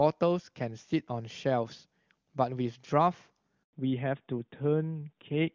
bottles can sit on shelves but with draft we have to turn kegs